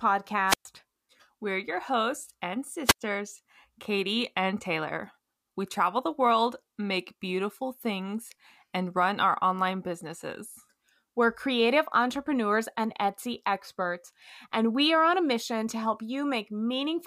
podcast. We're your hosts and sisters, Katie and Taylor. We travel the world, make beautiful things, and run our online businesses. We're creative entrepreneurs and Etsy experts, and we are on a mission to help you make meaningful